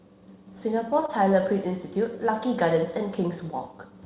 Singapore Tyler Print Institute Lucky Gardens and King's Walk